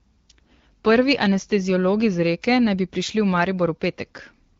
Prvi anesteziologi z Reke naj bi prišli v Maribor v petek.